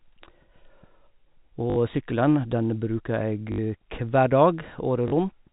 Og sykkelen, den bruker jeg hver dag, året rundt.